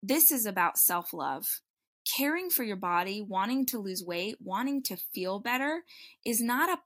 this is about self love. Caring for your body, wanting to lose weight, wanting to feel better is not a